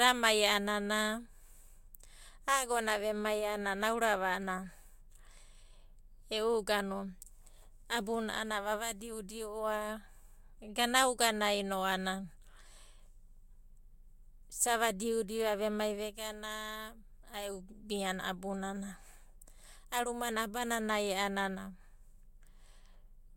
Eda mai a'anana, a'a agona vemai a'anana nana aurava a'ana e'u abu na a'ana vava diudiu a. Ganauga nai no isa va diudiua vemai vegana a'a e'u miana abunana. A'a rumana abananai a'ana